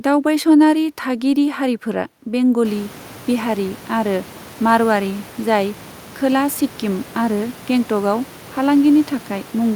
दावबायसनारि थागिरि हारिफोरा बेंगलि, बिहारी आरो मारवाड़ी, जाय खोला सिक्किम आरो गेंटकआव फालांगिनि थाखाय